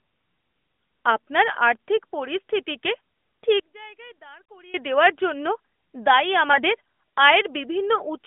আপনার আর্থিক পরিস্থিতিকে ঠিক জায়গায় দাঁড় করিয়ে দেওয়ার জন্য দায়ী আমাদের আয়ের বিভিন্ন